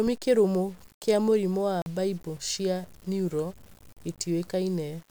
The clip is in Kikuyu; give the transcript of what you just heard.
kĩrũmu kĩa mũrimũ wa baibũ cia neural gĩtiũĩkaine.